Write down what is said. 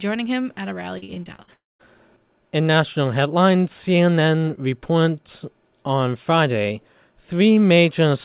joining him at a rally in Dallas. In national headlines, CNN reports on Friday three major